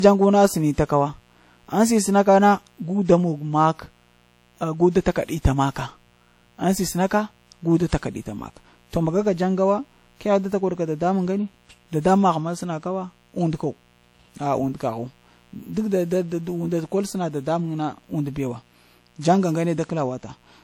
ɗzaŋgu na da sənita kawa, ŋ sisəna ka na gu da mog mak ah gu da takaɗita maka, ŋ sisəna ka gu da takaɗi ta maka, to maga ka dzaŋga wa, keghe da takoɗ ka t’ dada muŋ ŋga ni. Dada muŋ ŋgagh ma səna ka wa, und ko a und kaghu. Duk da da dəda und kol səna dadamun na und bewa, dzaŋga ŋgane da kəla wata.